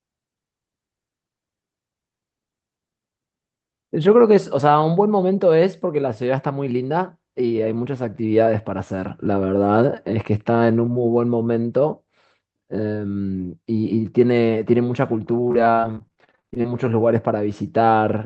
Yo creo que es, o sea, un buen momento es porque la ciudad está muy linda y hay muchas actividades para hacer. La verdad es que está en un muy buen momento. em, y, y tiene, tiene mucha cultura, tiene muchos lugares para visitar